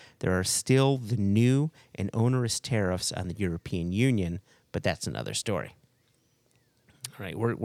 there are still the new and onerous tariffs on the European Union, but that's another story. All right, we're, we're